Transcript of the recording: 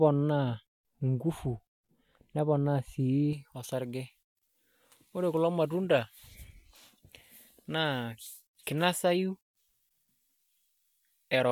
keponaa inkufu neponaa sii orsage. Ore kulo matunda naa kinosayu